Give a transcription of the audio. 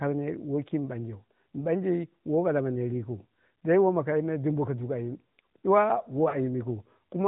netni woi ki mi ɓanjhen, mɨ ɓanje woi bala ma net yikiu. Yai dai wom aka yimai dɨm boko duu ayim ɗuwa woi ayim yikiu,